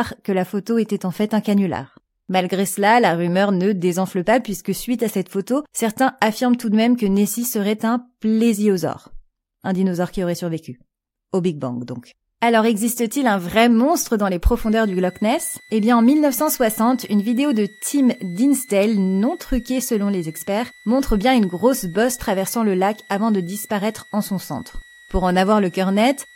que la photo était en fait un canular. Malgré cela, la rumeur ne désenfle pas puisque suite à cette photo, certains affirment tout de même que Nessie serait un plésiosaure, un dinosaure qui aurait survécu. Au Big Bang donc. Alors existe-t-il un vrai monstre dans les profondeurs du Loch Ness Eh bien en 1960, une vidéo de Tim Dinsdale, non truquée selon les experts, montre bien une grosse bosse traversant le lac avant de disparaître en son centre. Pour en avoir le cœur net,